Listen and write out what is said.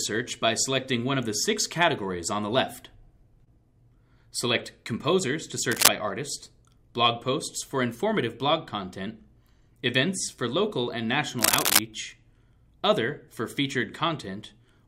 search by selecting one of the six categories on the left. Select Composers to search by artist, Blog Posts for informative blog content, Events for local and national outreach, Other for featured content,